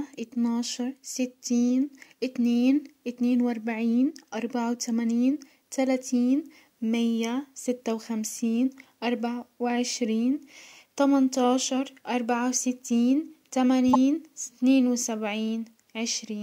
اتنى عشر، ستين، اتنينن اتنين واربعين، اربعة وتمانينن، تلاتينن مية، ستة وخمسين، اربعة وعشرين، تمانيةعشر، اربعة وستين، تمانين، اتنين و سبعينن عشرين.